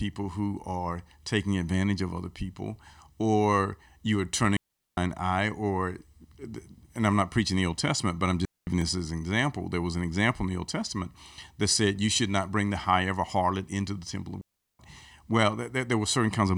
people who are taking advantage of other people, or you are turning blind eye, or and I'm not preaching the Old Testament, but I'm just giving this as an example. There was an example in the Old Testament that said you should not bring the hire of a harlot into the temple of Well, th- th- there were certain kinds of